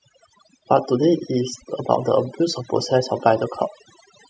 but today it's about the abuse of the process by the court